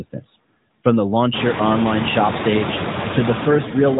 business. From the launch your online shop stage to the first real